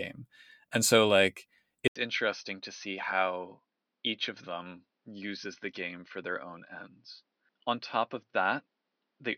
game. And so, like, it's interesting to see how each of them uses the game for their own ends. On top of that, the